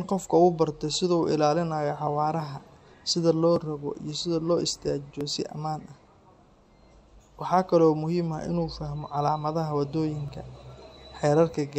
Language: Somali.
qofku uu barto siduu u ilaalinaayo xawaaraha sida loo rogo iyo sidi loo istaajiyo si amaan ah waxaa kale oo muhim ah inuu fah,o calaamadaha wadooyinka xeerarka